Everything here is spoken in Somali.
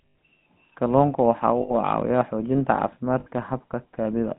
Kalluunku waxa caawiyaa xoojinta caafimaadka habka kaadida.